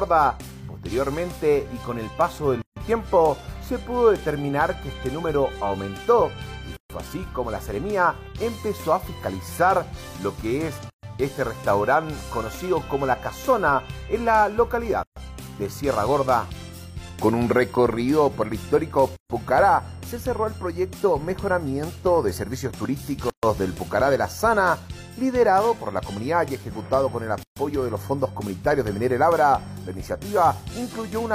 Gorda. Posteriormente y con el paso del tiempo se pudo determinar que este número aumentó y fue así como la Seremía empezó a fiscalizar lo que es este restaurante conocido como La Casona en la localidad de Sierra Gorda, con un recorrido por el histórico Pucará, se cerró el proyecto Mejoramiento de Servicios Turísticos del Pucará de la Sana, liderado por la comunidad y ejecutado con el apoyo de los fondos comunitarios de Minera Abra. La iniciativa incluyó una